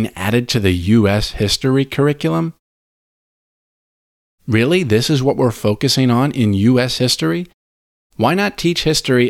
added to the U.S. history curriculum. Really? This is what we're focusing on in U.S. history? Why not teach history